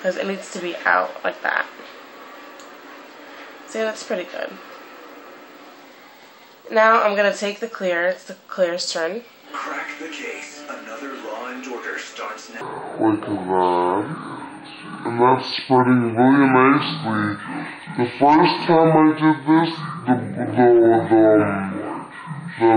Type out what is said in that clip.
Because it needs to be out like that. See, that's pretty good. Now I'm going to take the clear. It's the clear's turn. Crack the case. Another like that, and that's spreading really nicely. The first time I did this, the the the, um, the